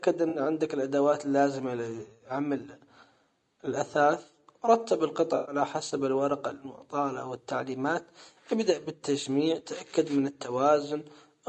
ان عندك الأدوات اللازمة لعمل الاثاث رتب القطعة على حسب الورقة المعطالة والتعليمات ابدأ بالتجميع تأكد من التوازن